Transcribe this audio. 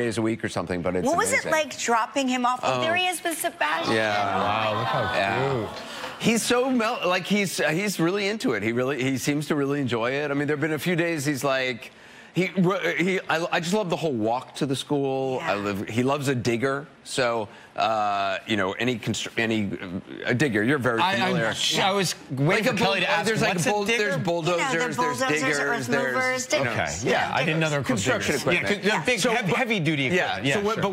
days a week or something. But it's what amazing. was it like dropping him off? Oh, oh, there he oh. is with Sebastian. Yeah, wow, look how cute. Yeah. He's so like he's he's really into it. He really he seems to really enjoy it. I mean, there've been a few days he's like. He, he I, I, just love the whole walk to the school. Yeah. I live, he loves a digger. So, uh, you know, any, any a digger, you're very familiar. I, yeah. I was waiting like for Kelly to ask, there's like bull There's bulldozers, you know, bulldozers, there's diggers. Earth movers, diggers. Okay, yeah, yeah I didn't know there were Construction diggers. equipment. Yeah, yeah. Big, so, heavy, heavy duty equipment. Yeah, yeah so sure. but